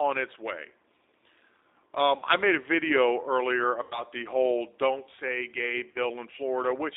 on its way. Um, I made a video earlier about the whole "Don't Say Gay" bill in Florida, which